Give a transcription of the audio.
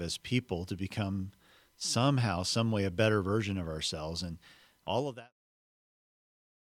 as people to become somehow, some way, a better version of ourselves. And all of that's really heightened at the start of the year,